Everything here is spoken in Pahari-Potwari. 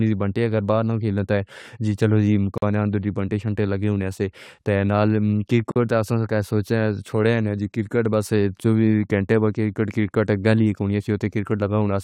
ہونی ہوتی ہے، اگر باہر نہ کھیلنا ہوتا۔ چلو جی کانفرنس بنتی سنٹر لگے ہوئے تھے، تینال کرکٹ سوچیں چھوڑے نہ کریں۔ بس جو بھی گینٹا کرکٹ کرکٹ گلی کوڑیا سی ہوتی تھی، کرکٹ لگاؤ نکلایا